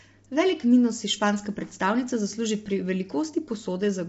Velik minus si španska predstavnica zasluži pri velikosti posode za